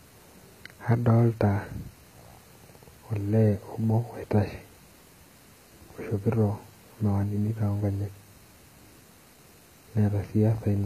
adta olee oitashe, oishopito miwaninu too nkonyek, neeta sii